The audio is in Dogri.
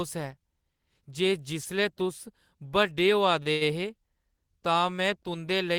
ऐ जे जिसलै तुस बड्डे होआ दे हे तां मैं तुंʼदे